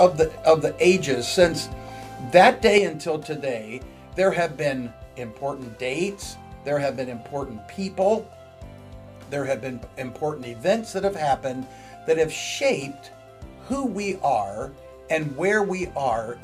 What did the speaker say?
of the of the ages since that day until today, there have been important dates, there have been important people, there have been important events that have happened that have shaped who we are and where we are